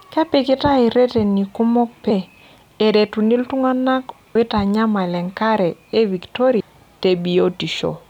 Epikitai ireteni kumok pee eretuni iltungana oomnayala enkare e Victoria te biotisho.